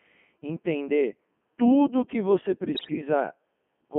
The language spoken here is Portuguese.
entender tudo que você precisa